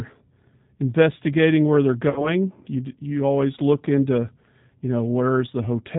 investigating where they're going, you, you always look into, you know, where's the